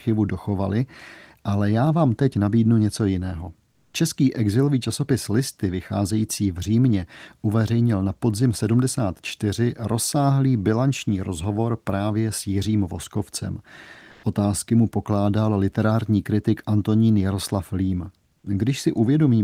archivu dochovaly, ale já vám teď nabídnu něco jiného. Český exilový časopis Listy, vycházející v Římě, uveřejnil na podzim 74 rozsáhlý bilanční rozhovor právě s Jiřím Voskovcem. Otázky mu pokládal literární kritik Antonín Jaroslav Lím. Když si uvědomíme,